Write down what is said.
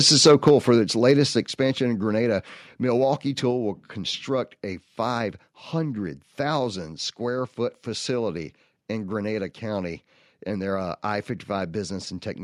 is so cool. For its latest expansion in Grenada, Milwaukee Tool will construct a 500,000 square foot facility in Grenada County in their uh, I 55 Business and